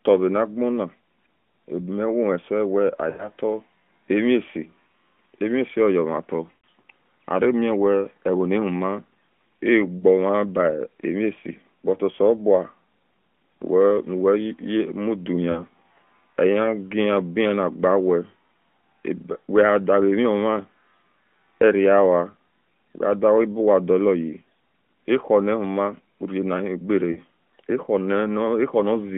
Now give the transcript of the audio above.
Taoroni o̱ni abimiwon isewe ayetwo imise imese oyoatwo arewe eronauhoma avoma bimise but oselebua uwemuduni eyigoboya niriwe wedigamima eria wediroibowa dohougi ahuni whoma ri anihivrara ahoni